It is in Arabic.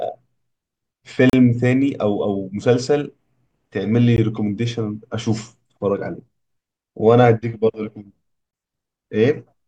فيلم ثاني او او مسلسل تعمل لي ريكومنديشن اشوف اتفرج عليه وانا هديك برضه رقم- ايه